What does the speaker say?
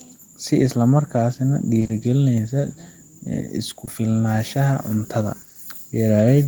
isla markaana dhiirrigelisa isku filnaanshaha cuntada. Beeraleyda